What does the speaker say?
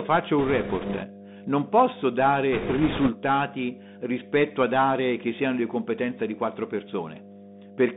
faccio un report, non posso dare risultati rispetto ad aree che siano di competenza di quattro persone, perché